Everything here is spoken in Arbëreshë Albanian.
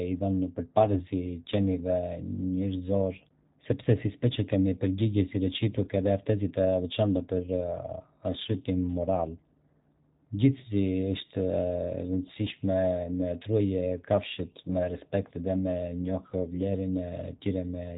i dhanë përparësi qenieve njerëzore, sepse si specie kemi përgjegjësi reciproke dhe aftësi të veçanta për arsyetim moral. Gjithsesi, është e rëndësishme me trajtue kafshët me respekt dhe me njohë vlerën e tyre në